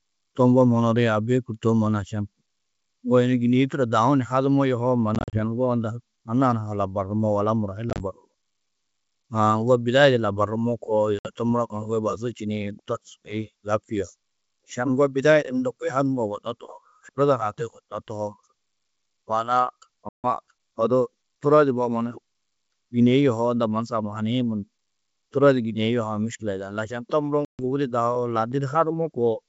to ŋgo mannu odu yaabi-ĩ kûrtuwo mannu ašan. Ŋgo yunu gînei turo daú ni hadumo yohoo mannu, ašan, ŋgo unda anna hunã ha labarnumo, wala muro hi labarjnumo. Aã ŋgo bidai di labarumo koo, yunu to muro mannu ŋgo bazu čî ni yunu to sûgoi zabči Ašan ŋgo bidai di unda kôi hadumo yugonnó tohoo, îbada nuã de yugonnoó tohoo. Maana-ã odu turo ndi mbo mannu gînei yohoo, unda mannu samahaniĩ munum. Turo du gînei yohã miškile yidanú. Lašan to muro gubudi dau landidi hadumo koo.